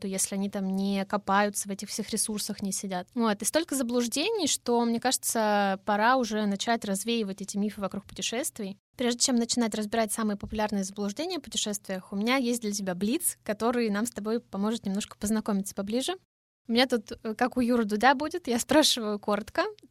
если они там не копаются в этих всех ресурсах, не сидят. Вот, и столько заблуждений, что, мне кажется, пора уже начать развеивать эти мифы вокруг путешествий. Прежде чем начинать разбирать самые популярные заблуждения о путешествиях, у меня есть для тебя блиц, который нам с тобой поможет немножко познакомиться поближе. У меня тут, э, как у Юры Дуда будет, я спрашиваю коротко,